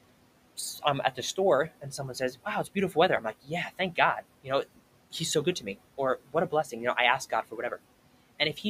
I'm at the store and someone says, Wow, it's beautiful weather. I'm like, Yeah, thank God. You know, He's so good to me. Or what a blessing. You know, I ask God for whatever. And if He's